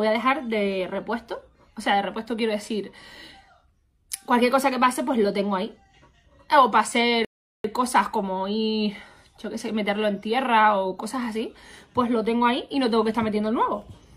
voy a dejar de repuesto o sea, de repuesto quiero decir, cualquier cosa que pase, pues lo tengo ahí. O para hacer cosas como ir, yo qué sé, meterlo en tierra o cosas así, pues lo tengo ahí y no tengo que estar metiendo el nuevo.